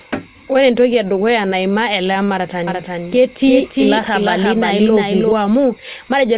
Ore entoki edukuya naimaa ele aramatani ketii ilarrabali naai loopuku amu matejo